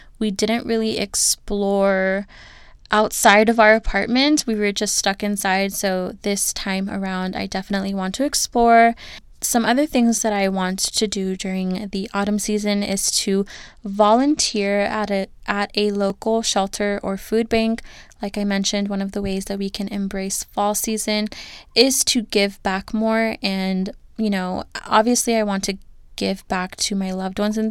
we didn't really explore outside of our apartment. We were just stuck inside, so this time around, I definitely want to explore. Some other things that I want to do during the autumn season is to volunteer at a at a local shelter or food bank. Like I mentioned, one of the ways that we can embrace fall season is to give back more and you know, obviously I want to give back to my loved ones and